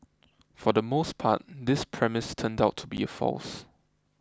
for the most part this premise turned out to be a false